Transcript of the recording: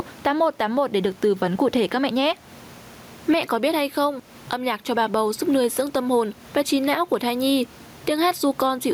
8181 để được tư vấn cụ thể các mẹ nhé. Mẹ có biết hay không, âm nhạc cho bà bầu giúp nuôi dưỡng tâm hồn và trí não của thai nhi. Tiếng hát du con dịu